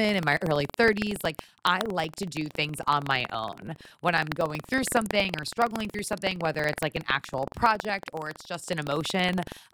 in my early 30s. Like, I like to do things on my own. When I'm going through something or struggling through something, whether it's like an actual project or it's just an emotion,